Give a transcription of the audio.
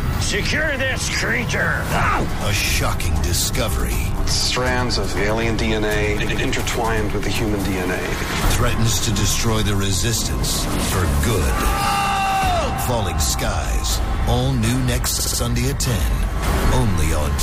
Secure this creature! A shocking discovery. Strands of alien DNA intertwined with the human DNA. Threatens to destroy the resistance for good. Oh! Falling Skies. All new next Sunday at 10. Only on